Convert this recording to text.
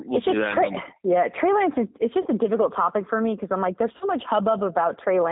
we'll it's do that. yeah, Trey Lance is it's just a difficult topic for me because I'm like, there's much hubbub about Trey